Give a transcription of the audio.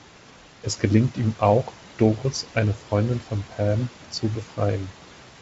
Es gelingt ihm auch, Doris, eine Freundin von Pam, zu befreien.